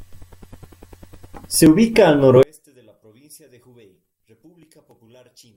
Se ubica al noroeste de la Provincia de Hubei, República Popular China.